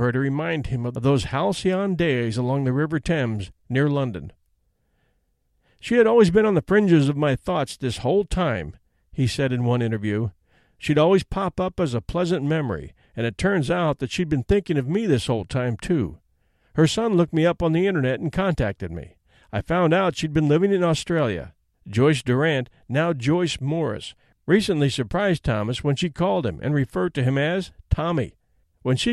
her to remind him of those halcyon days along the River Thames, near London. She had always been on the fringes of my thoughts this whole time, he said in one interview. She'd always pop up as a pleasant memory, and it turns out that she'd been thinking of me this whole time, too. Her son looked me up on the internet and contacted me. I found out she'd been living in Australia. Joyce Durrant, now Joyce Morris, recently surprised Thomas when she called him and referred to him as Tommy. When she